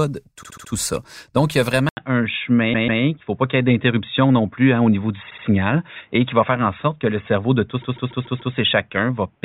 tout ça. Donc, il y a vraiment un chemin qu'il faut pas qu'il y ait d'interruption non plus hein, au niveau du signal et qui va faire en sorte que le cerveau de tous et chacun va